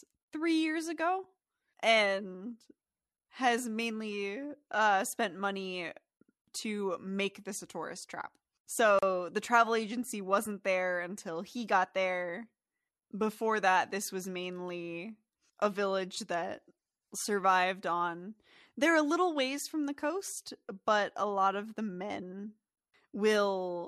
three years ago and has mainly uh, spent money to make this a tourist trap. So the travel agency wasn't there until he got there. Before that, this was mainly a village that survived on. They're a little ways from the coast, but a lot of the men will